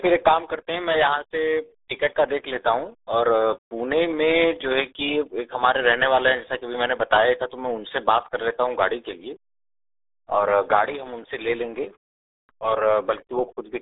फिर एक काम करते हैं मैं यहाँ से टिकट का देख लेता हूँ और अ, पुणे में जो है कि एक हमारे रहने वाले हैं जैसा कि भी मैंने बताया था तो मैं उनसे बात कर लेता हूँ गाड़ी के लिए और अ, गाड़ी हम उनसे ले लेंगे और अ, बल्कि वो खुद भी